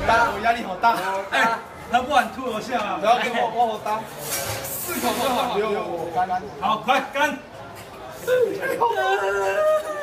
我我压力好大，哎，那不敢吐楼下啊，不要给我，我干，四口就好，你用我，干，好，快干，四口，